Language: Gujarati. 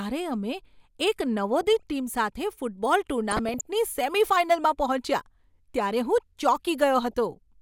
જ્યારે અમે એક નવોદિત ટીમ સાથે ફૂટબોલ ટૂર્નામેન્ટની સેમિફાઇનલમાં પહોંચ્યા ત્યારે હું ચોંકી ગયો હતો.